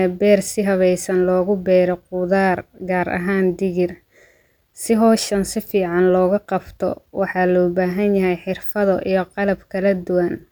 beer si habeysan loogu beero qudaar gaar ahaan digir si hooshan si fiican looga qabto waxaa loo baahan yahay xirfado iyo qalab kala duwan